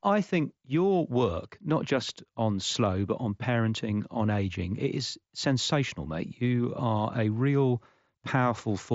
I think your work, not just on slow, but on parenting, on aging, it is sensational, mate. You are a real powerful